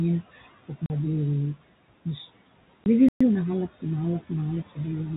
ningin opa di dixirip ana xalap salxilolo